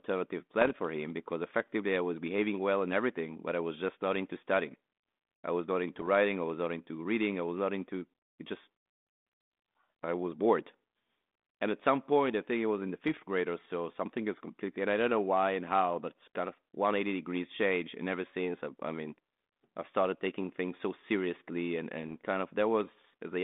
alternative plan for him because effectively I was behaving well and everything, but I was just not into studying. I was not into writing. I was not into reading. I was not into it just, I was bored. And at some point, I think it was in the fifth grade or so, something is completely, and I don't know why and how, but it's kind of 180 degrees change. And ever since, I, I mean, I've started taking things so seriously. And, and kind of, there was, as a